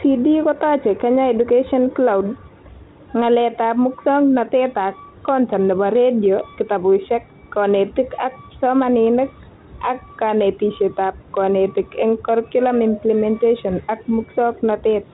kotochei Kenya Education Cloud (Ng'alaletab musoknotet ak content nebo radio ,kitabushekab konetik ak psomaninik ak konetishetab konetik eng curriculum implementation ak musoknotet